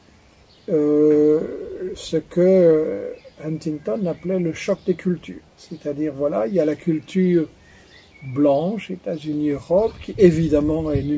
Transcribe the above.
euh, ce que Huntington appelait le choc des cultures. C'est-à-dire, voilà, il y a la culture blanche, États-Unis, Europe, qui évidemment est